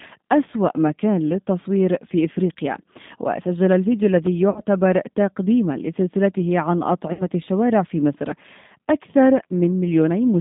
أسوأ مكان للتصوير في إفريقيا وسجل الفيديو الذي يعتبر تقديما لسلسلته عن أطعمة الشوارع في مصر أكثر من مليوني